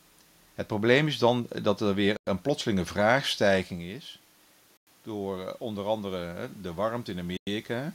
Het probleem is dan dat er weer een plotselinge vraagstijging is door eh, onder andere de warmte in Amerika.